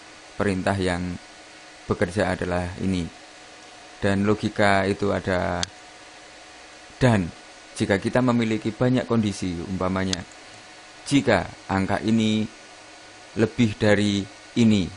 perintah yang bekerja adalah ini dan logika itu ada dan jika kita memiliki banyak kondisi umpamanya jika angka ini lebih dari ini.